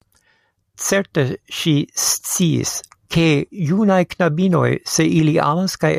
Certe, ŝi sciis; ke junaj knabinoj, se ili amas kaj